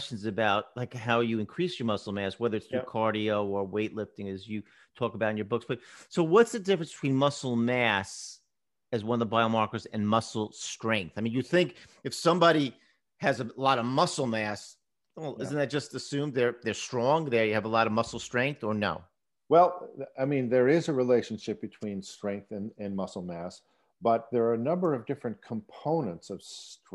about like how you increase your muscle mass, whether it's through cardio or weightlifting, as you talk about in your books. But so, what's the difference between muscle mass as one of the biomarkers and muscle strength? I mean, you think if somebody has a lot of muscle mass well, yeah. isn't that just assumed they're they're strong? They have a lot of muscle strength, or no? Well, I mean, there is a relationship between strength and, and muscle mass, but there are a number of different components of strength.